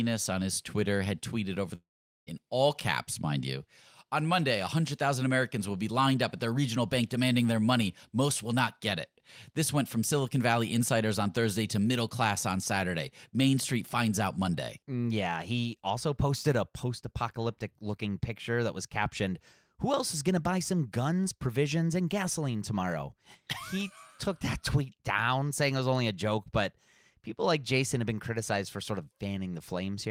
on his Twitter had tweeted over in all caps, mind you. On Monday, 100,000 Americans will be lined up at their regional bank demanding their money. Most will not get it. This went from Silicon Valley insiders on Thursday to middle class on Saturday. Main Street finds out Monday. Mm, yeah, he also posted a post apocalyptic looking picture that was captioned, Who else is going to buy some guns, provisions, and gasoline tomorrow? He took that tweet down, saying it was only a joke, but people like Jason have been criticized for sort of fanning the flames